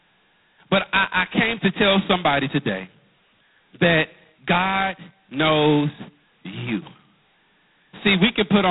But I, I came to tell somebody today that God knows you. See, we can put